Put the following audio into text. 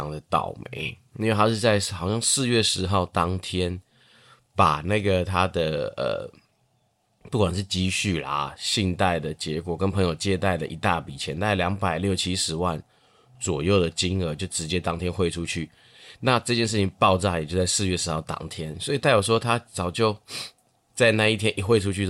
常的倒霉，因为他是在好像四月十号当天，把那个他的呃，不管是积蓄啦、信贷的结果，跟朋友借贷的一大笔钱，大概两百六七十万左右的金额，就直接当天汇出去。那这件事情爆炸也就在四月十号当天，所以代表说他早就在那一天一汇出去之